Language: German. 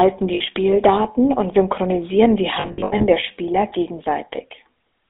die Spieldaten und synchronisieren die Handlungen der Spieler gegenseitig.